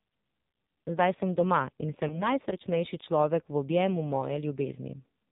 Zdaj sem doma in sem najsrečnejši človek v objemu moje ljubezni.